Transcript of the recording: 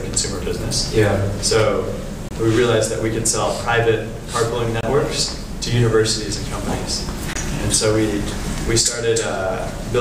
consumer business. Yeah. So we realized that we could sell private carpooling networks to universities and companies, and so we we started uh,